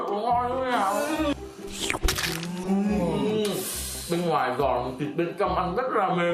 nó ngon như thế nào Bên ngoài giòn thịt bên trong ăn rất là mềm